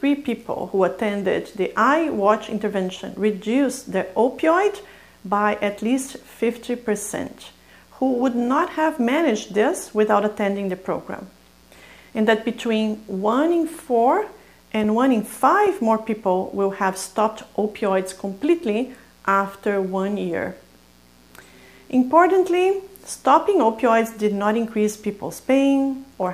people who attended the I-WOTCH intervention reduced their opioid by at least 50%, who would not have managed this without attending the program. And that between one in four and one in five more people will have stopped opioids completely after one year. Importantly, stopping opioids did not increase people's pain or